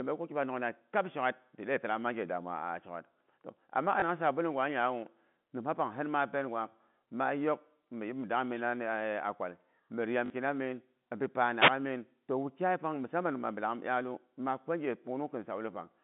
ga kilpang nonghe nan be kap a shok'ghat, ti deye take mang ghe damuwa a shoghart. Ammang sabulu ngwa nghawu, nimha pang hirima pen gwak, maa yok mi nim mi dangmina a kwal mi ryamki na min mi pi panankgha min. Toh wukyai pang misali, pang mabi lak mi iyala, ga kwa ghe punnung kin sabulu pang